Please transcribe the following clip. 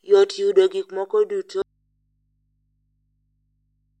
Yot yudo gikmoko duto